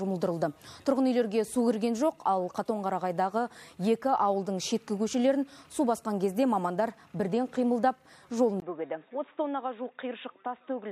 жұмылдырылды. Тұрғын үйлерге су кірген жоқ, ал Қатонғарағайдағы екі ауылдың шеткі көшелерін су басқан кезде мамандар бірден қимылдап жолын бөгеді. 30 тоннаға жуық қиыршық тас төгілді.